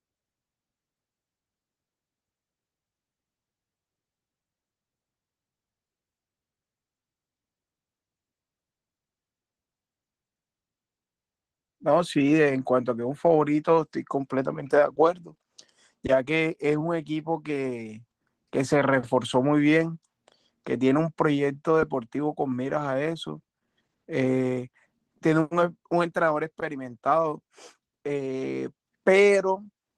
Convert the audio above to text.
No, sí, en cuanto a que es un favorito, estoy completamente de acuerdo, ya que es un equipo que, que se reforzó muy bien, que tiene un proyecto deportivo con miras a eso, eh, tiene un, un entrenador experimentado, eh, pero